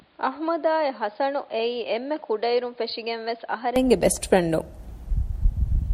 އަޙުމަދުއާއި ޙަސަނު އެއީ އެންމެ ކުޑައިރުން ފެށިގެން ވެސް އަހަރެންގެ ބެސްޓް ފުރެންޑުން